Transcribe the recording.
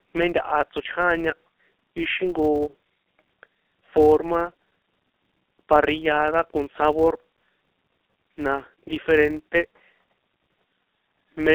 mé ntaha tsochjáña ixi jnko forma parrillada con sabor na diferente mé